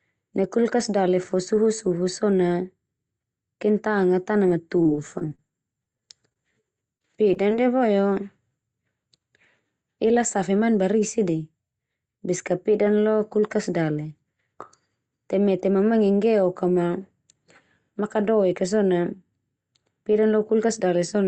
Nai kulkas dale fo sufu-sufu so na kentang a ta namatu fa. Pedan ndia boe o, ela save man barisi de, beska peda lo kulkas dale. Te mete ma mangenggeok ma makadoek ka so na, pedan lo kulkas dale so